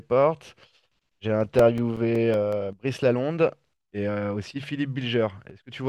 Desportes J'ai interviewé euh, Brice Lalonde et euh, aussi Philippe Bilger. Est-ce que tu vois